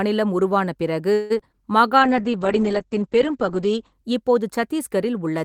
மாநிலம் உருவான பிறகு, மகாநதி வடிநிலத்தின் பெரும்பகுதி இப்போது சத்தீஸ்கரில் உள்ளது.